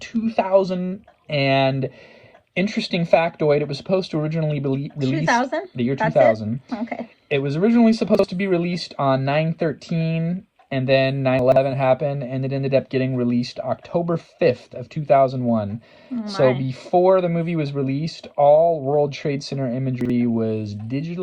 2000 and interesting factoid it was supposed to originally be released 2000? the year That's 2000 it? okay it was originally supposed to be released on 913 and then 9-11 happened and it ended up getting released october 5th of 2001 oh so before the movie was released all world trade center imagery was